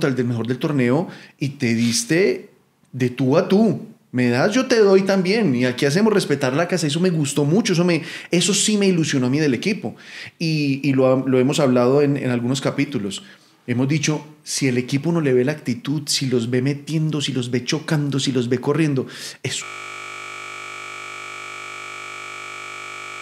el del mejor del torneo y te diste de tú a tú. Me das, yo te doy también. Y aquí hacemos respetar la casa. Eso me gustó mucho. Eso, me, eso sí me ilusionó a mí del equipo. Y, lo, hemos hablado en algunos capítulos. Hemos dicho, si el equipo no le ve la actitud, si los ve metiendo, si los ve chocando, si los ve corriendo, eso